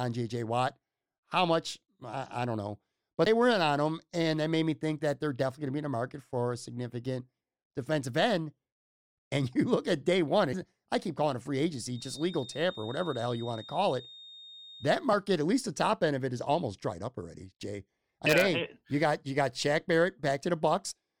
on J.J. Watt. How much? I, I don't know, but they were in on him, and that made me think that they're definitely going to be in the market for a significant defensive end, and you look at day one, doesn't, I keep calling it free agency, just legal tamper, whatever the hell you want to call it. That market, at least the top end of it, is almost dried up already, Jay. I Yeah. today, you got you got Shaq Barrett back to the Bucs.